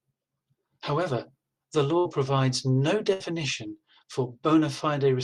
However, the law provides no definition for "bona fide